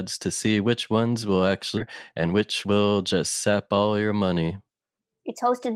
to see which ones will actually and which will just sap all your money. It's hosted